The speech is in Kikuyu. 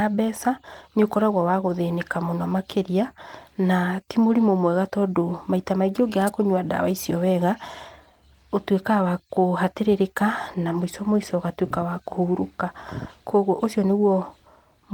mbeca nĩ ũkoragwo wa gũthĩnĩka mũno makĩria, na ti mũrimũ mwega tondũ maita maingĩ ũngĩaga kũnyua ndawa icio wega, ũtwĩkaga wa kũhatĩrĩrĩka na mwĩco mwĩco ũgatwĩka wa kũhurũka. Kogwo, ũcio nĩguo